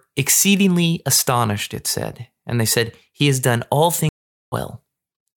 exceedingly astonished, it said. And they said, he has done all things well.